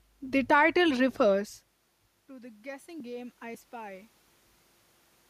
The title refers to the guessing game I spy.